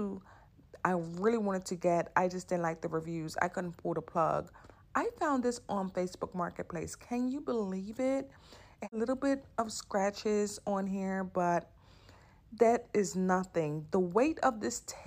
I really wanted to get. I just didn't like the reviews. I couldn't pull the plug I found this on Facebook Marketplace. Can you believe it? A little bit of scratches on here, but that is nothing. The weight of this